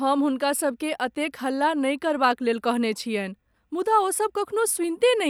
हम हुनका सभकेँ एतेक हल्ला नहि करबाक लेल कहने छियनि , मुदा ओसभ कखनो सुनिते